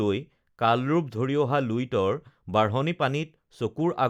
লৈ কালৰূপ ধৰি অহা লুইতৰ বাঢ়নী পানীত চকুৰ